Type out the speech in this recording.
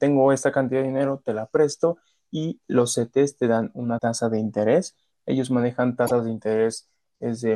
tengo esta cantidad de dinero, te la presto y los CETES te dan una tasa de interés. Ellos manejan tasas de interés desde